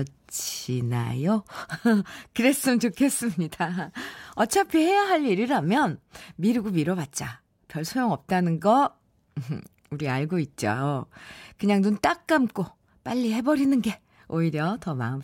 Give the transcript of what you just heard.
지나요? 그랬으면 좋겠습니다. 어차피 해야 할 일이라면 미루고 미뤄봤자 별 소용 없다는 거 우리 알고 있죠. 그냥 눈 딱 감고 빨리 해버리는 게 오히려 더 마음